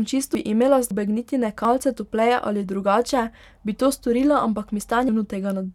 čisto bi imela pobegniti nekam, malce topleje ali drugače, bi to storila, ampak mi stanje računu tega ne